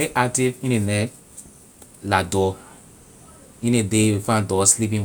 active in the night la dog in ley day you will find dog sleeping